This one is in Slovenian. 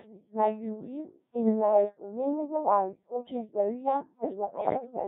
naj gre v Rim in na rojstnodnevni zabavi skoči iz darila ter zapoje Vse